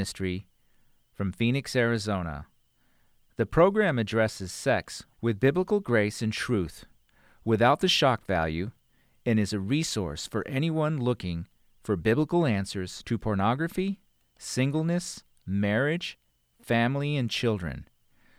Ministry from Phoenix, Arizona. The program addresses sex with biblical grace and truth, without the shock value, and is a resource for anyone looking for biblical answers to pornography, singleness, marriage, family, and children.